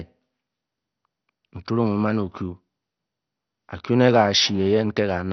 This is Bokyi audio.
a'ku ue ka-chi nke kaanin